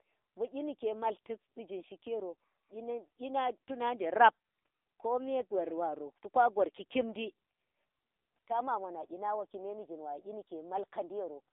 bu kyi nike mhaghlin tik nizhin shiki yoro kyinang tu naje rap kome gwani waro toka gwar ki kin ndi tama mona kyi hawa ikime nizyin washi kyi nike matz khadi yoro